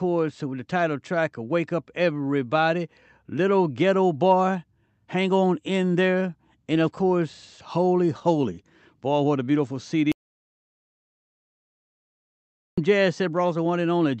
course, with the title track Wake Up Everybody, Little Ghetto Boy, Hang On In There, and of course, Wholy Holy. Boy, what a beautiful CD jazz set brought the one and only